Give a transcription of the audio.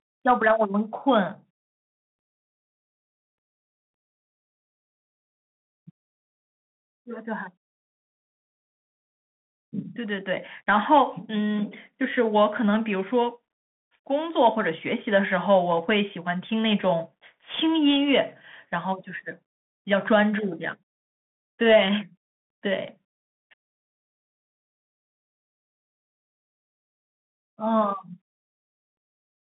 要不然我容易困。对对还对对对，然后嗯，就是我可能比如说工作或者学习的时候，我会喜欢听那种轻音乐，然后就是比较专注这样。对，对，嗯，